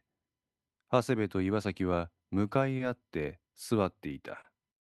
長谷部と岩崎は向かい合って座っていた